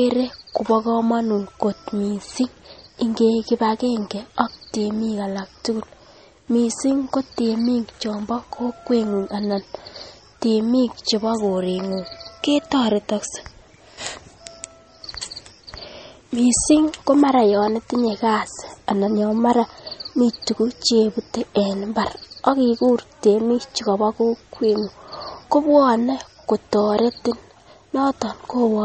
akere kobo komonut miissing ingeik kipakenge ak temik alak tugul, missing ko temik chombo kokwengung anan temik chebo koreng'ung ketoretokse, missing komara yon itinye kazii anan ya mara mi tugun chebute en mbar akikur temichu kobo kokweng'ung kobwone kotoretin noton koboru